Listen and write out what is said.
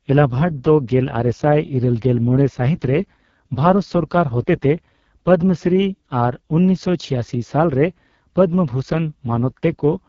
ᱮᱞᱟ ᱵᱷᱟᱴ ᱫᱚ ᱜᱮᱞᱟᱨᱮᱥᱟᱭ ᱤᱨᱟᱹᱞᱜᱮᱞ ᱢᱚᱲᱮ ᱥᱟᱦᱤᱛ ᱨᱮ ᱵᱷᱟᱨᱚᱛ ᱥᱚᱨᱠᱟᱨ ᱦᱚᱛᱮᱛᱮ ᱯᱚᱫᱽᱫᱚᱥᱨᱤ ᱟᱨ ᱑᱙᱘᱖ ᱥᱟᱞ ᱨᱮ ᱯᱚᱫᱽᱫᱚᱵᱷᱩᱥᱚᱱ ᱢᱟᱱᱚᱛ ᱛᱮᱠᱚ